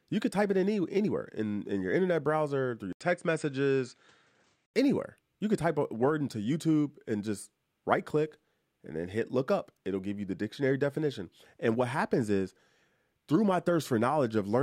You could type it any, anywhere in, in your internet browser, through your text messages, anywhere. You could type a word into YouTube and just right click and then hit look up. It'll give you the dictionary definition. And what happens is, through my thirst for knowledge of